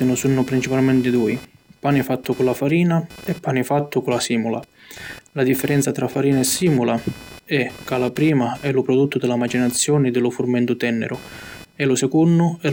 sunnu principalmenti dui: pani fattu cu la farina e pani fattu cu la simula. La differenza tra farina e simula è ca la prima è lu produttu di la macinazioni di lu furmentu tenniru e lu secunnu è